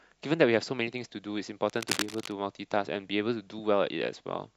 even that we have so many things to do is important to be able to multitask and be able to do well yes well